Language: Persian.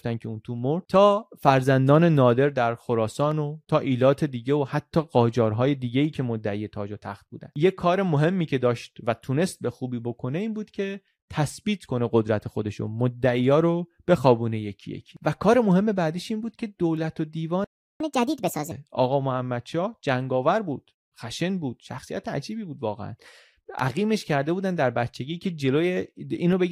که اون تو مرد تا فرزندان نادر در خراسان و تا ایلات دیگه و حتی قاجارهای دیگه ای که مدعی تاج و تخت بودن یه کار مهمی که داشت و تونست به خوبی بکنه این بود که تثبیت کنه قدرت خودش و مدعیا رو به خوابونه یکی یکی و کار مهم بعدیش این بود که دولت و دیوان جدید بسازه آقا محمدشاه جنگاور بود خشن بود شخصیت عجیبی بود واقعا عقیمش کرده بودن در بچگی که جلوی اینو